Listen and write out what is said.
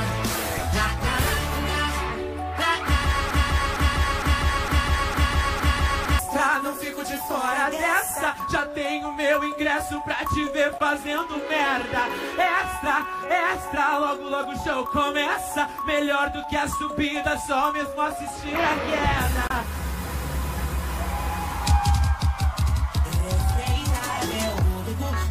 fico de fora dessa. Já tenho meu ingresso pra te ver fazendo merda. Extra, extra, logo, logo o show começa. Melhor do que a subida, só mesmo assistir a queda.